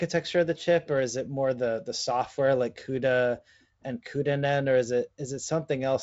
architecture of the chip or is it more the the software like CUDA and cuDNN, or is it is it something else